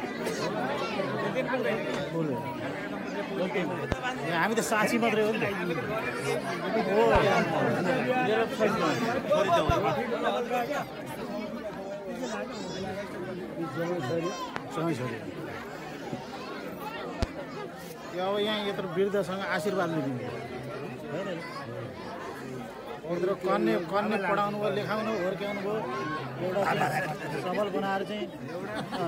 हामी त साँची मात्रै हो नि त यो अब यहाँ यत्रो वृद्धसँग आशीर्वाद लिनु यत्रो कन्ने कन्ने पढाउनु भयो लेखाउनु भयो हुर्क्याउनु भयो एउटा सबल बनाएर चाहिँ